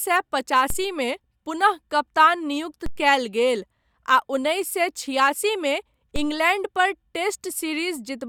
सए पचासीमे पुनः कप्तान नियुक्त कयल गेल आ उन्नैस सए छिआसीमे इंग्लैंड पर टेस्ट सीरीज